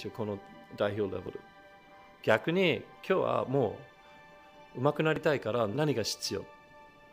よこの代表レベル逆に今日はもう上手くなりたいから何が必要